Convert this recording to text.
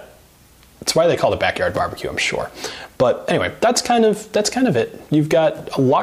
it's why they call it backyard barbecue, I'm sure. But anyway, that's kind of that's kind of it. You've got a lot